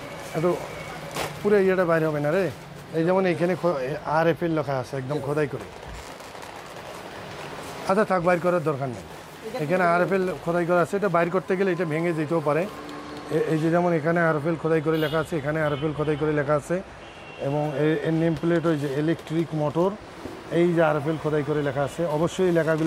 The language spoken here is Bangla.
একটু পুরো ইয়েটা বাইরে হবে না রে এই যেমন এইখানে আর এফ এর লেখা আছে একদম খোদাই করে আচ্ছা থাক বাইর করার দরকার নেই এখানে আর এফ এল খোদাই করা আছে এটা বাইর করতে গেলে এটা ভেঙে যেতেও পারে এই যে যেমন এখানে আরফেল খোদাই করে লেখা আছে এখানে আরফেল খোদাই করে লেখা আছে এবং এর নেম প্লেট ওই যে ইলেকট্রিক মোটর এই যে আরফেল খোদাই করে লেখা আছে অবশ্যই লেখাগুলো